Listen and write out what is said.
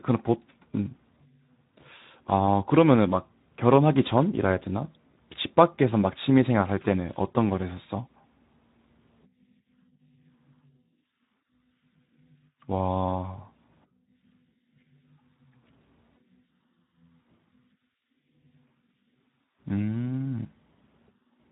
그럼 보, 아, 그러면은 막 결혼하기 전이라 해야 되나? 집 밖에서 막 취미생활 할 때는 어떤 걸 했었어? 와, 음,